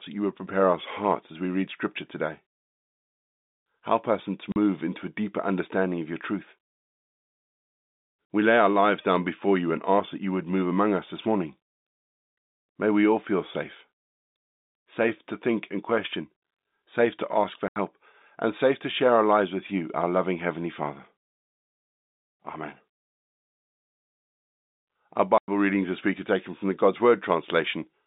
that you would prepare our hearts as we read scripture today. Help us to move into a deeper understanding of your truth. We lay our lives down before you and ask that you would move among us this morning. May we all feel safe. Safe to think and question, safe to ask for help, and safe to share our lives with you, our loving Heavenly Father. Amen. Our Bible readings this week are taken from the God's Word translation,